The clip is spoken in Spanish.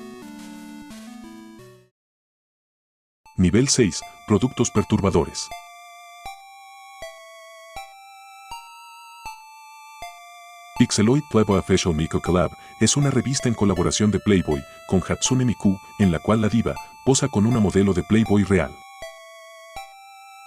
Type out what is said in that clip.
Nivel 6. Productos perturbadores. Pixeloid Playboy Official Miko Collab es una revista en colaboración de Playboy con Hatsune Miku, en la cual la diva posa con una modelo de Playboy real.